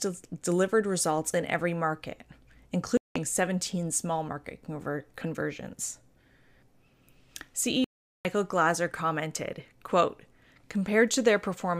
delivered results in every market including 17 small market conver- conversions. CEO Michael Glaser commented, quote, Compared to their performance